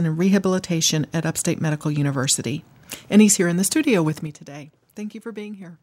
and Rehabilitation at Upstate Medical University. And he's here in the studio with me today. Thank you for being here.